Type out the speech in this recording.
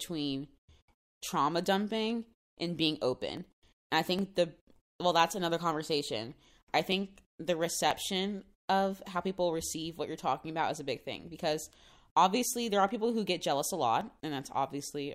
between trauma dumping and being open. And I think the, well, that's another conversation. I think the reception of how people receive what you're talking about is a big thing because obviously there are people who get jealous a lot, and that's obviously